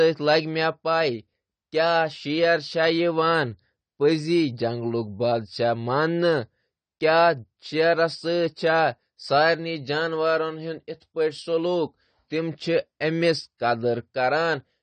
پرٛٮ۪تھ کانٛہہ آسہِ سٕہہ سُنٛد